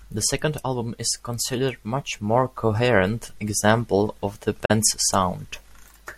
The second album is considered a much more coherent example of the band's sound.